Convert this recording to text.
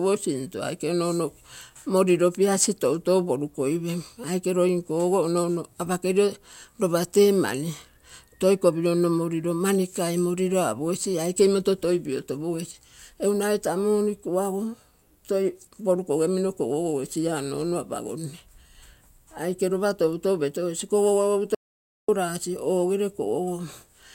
sinto, aike onoono moriro piasi toutou porukoi pem aike roinkogo apogesi ia aike imoto toi piotopogesi, egu nagai taa moni kuago toi porukogemino kogogogesi taa onoono apagonne aike ropa toutou petogesi kogogogeku rasi ogere kogogom,